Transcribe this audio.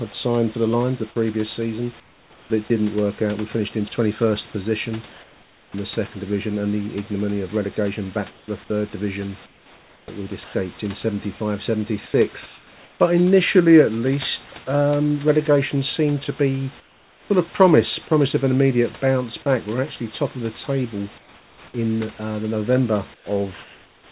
had signed for the Lions the previous season, but it didn't work out. We finished in 21st position in the second division and the ignominy of relegation back to the third division that we'd escaped in 75 76. But initially, at least, um, relegation seemed to be full of promise promise of an immediate bounce back. We are actually top of the table in uh, the November of